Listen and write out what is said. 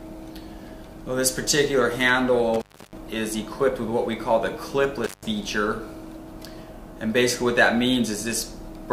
Well, this particular handle is equipped with what we call the clipless feature and basically what that means is this